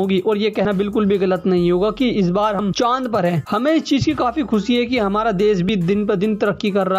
होगी और ये कहना बिल्कुल भी गलत नहीं होगा कि इस बार हम चांद पर हैं हमें इस चीज की काफी खुशी है कि हमारा देश भी दिन पर दिन तरक्की कर रहा